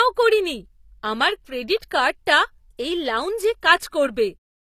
করিনি আমার ক্রেডিট কার্ডটা এই লাউঞ্জে কাজ করবে!